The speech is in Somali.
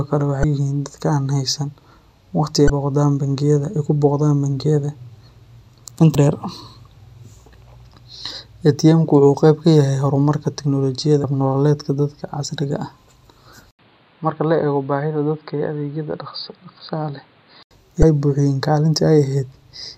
kalena waxay yihiin dadka aan haysan waqti ku booqdaan bangiyada. Intaa dheer, ATM-ku wuxuu qayb ka yahay horumarka tiknoolajiyadda hab nololeedka dadka casriga ah. Marka la eego baahida dadka ee adeegyada dhaqsaha leh, waxay buuxiyeen kaalintii ay ahayd